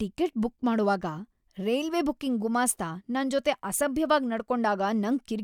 ticket book ಮಾಡೋವಾಗ railway booking ಗುಮಾಸ್ತ ನನ್ ಜೊತೆ ಅಸಭ್ಯವಾಗ್ ನಡ್ಕೊಂಡಾಗ ನಂಗ್